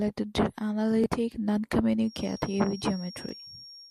related to analytic noncommutative geometry.